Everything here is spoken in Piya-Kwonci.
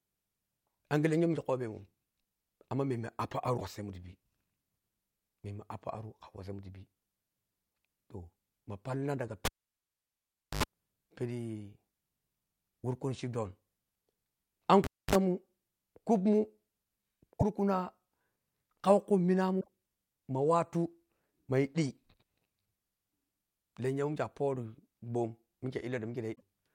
ange tenya who mike kobemun amma memme appo aro wassemmum tipi memme appo aro ka wassemun tipi toh ma pallan daga pidi wurkun chiefdom ankuppinamun kupmum wurkunawa kauku wurkunawa ma watu mayi ɗhi lenya who mike a poromu ghoo illau ɗan mike toyi